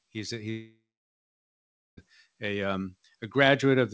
He's a, he's a, um, a graduate of the